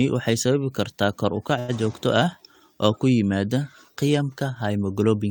waxay sababi kartaa kor u kac joogto ah oo ku yimaada qiyamka hemoglobinka.